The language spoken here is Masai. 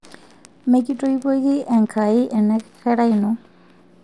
mekitoipoiki enkai enekarei ino